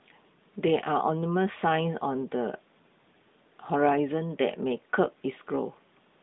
there are ominous signs on the horizon that may curb its growth